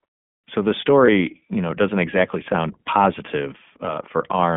So the story, you know, doesn't exactly sound positive uh, for ARM.